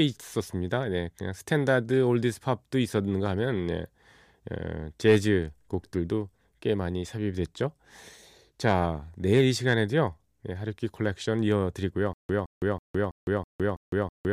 있었습니다. 네, 그냥 스탠다드 올디스 팝도 있었는가 하면 네, 에, 예, 재즈 곡들도 꽤 많이 삽입됐죠. 자, 내일 이 시간에도요. 네, 하루키 컬렉션 이어드리고요.